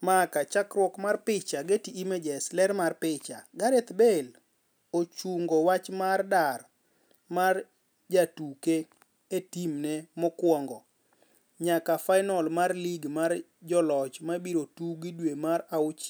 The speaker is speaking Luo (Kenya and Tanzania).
(Marca) Chakruok mar picha, Getty Images. Ler mar picha, Gareth Bale Tottenham ochungo wach mar dar mar jotuke e timne mokwongo nyaka fainol mar lig mar joloch mibiro tugi dwe mar auchiel